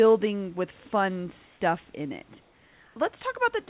building with fun stuff in it. Let's talk about the